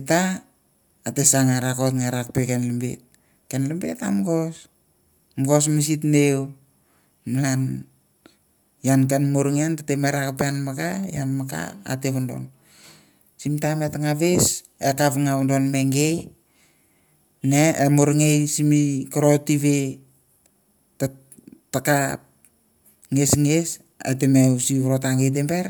te me sa nge rakot nge rakpe ken lembet, ken lembet a mogos, mogos misitneu malan ian ken morngei an tete me rakpe ian mi ka ate vodon, sim taim et nga ves e kap nga vodonme gei, ne e morngei simi korot ive ta takap nges ete me visi vorota gei tem ber